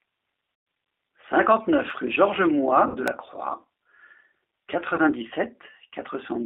cinquante-neuf rue Georges Moy de la Croix, quatre-vingt-dix-sept, quatre cent